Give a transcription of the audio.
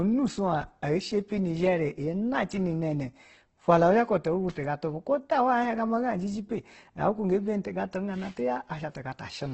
ono shwo ti zha iwe yeri anace nu nana ta hwayi bani na tiga tu gana sweyi tiga gana,